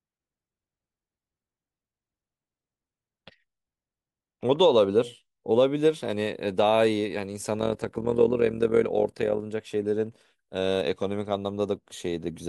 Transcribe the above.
O da olabilir. Olabilir. Hani e, daha iyi. Yani insanlara takılma da olur. Hem de böyle ortaya alınacak şeylerin e, ekonomik anlamda da şeyi de